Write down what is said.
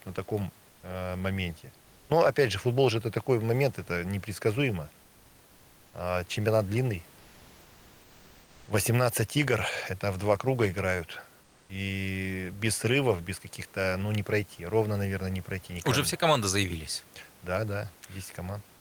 на таком э, моменте. Но опять же, футбол же это такой момент, это непредсказуемо. А, чемпионат длинный. 18 игр, это в два круга играют. И без срывов, без каких-то, ну, не пройти. Ровно, наверное, не пройти никак. Уже все команды заявились. Да, да, 10 команд.